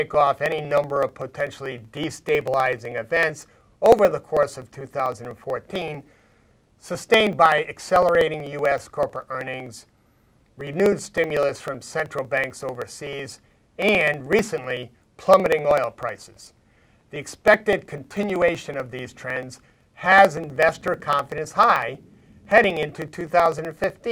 off any number of potentially destabilizing events over the course of 2014, sustained by accelerating U.S. corporate earnings, renewed stimulus from central banks overseas, and recently, plummeting oil prices. The expected continuation of these trends has investor confidence high heading into 2015.